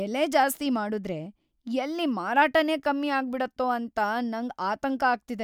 ಬೆಲೆ ಜಾಸ್ತಿ ಮಾಡುದ್ರೆ ಎಲ್ಲಿ ಮಾರಾಟನೇ ಕಮ್ಮಿ ಆಗ್ಬಿಡತ್ತೋ ಅಂತ ನಂಗ್ ಆತಂಕ ಆಗ್ತಿದೆ.